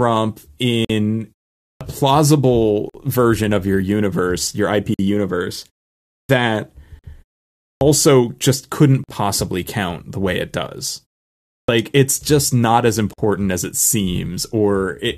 romp in a plausible version of your universe, your IP universe, that also just couldn't possibly count the way it does. Like it's just not as important as it seems, or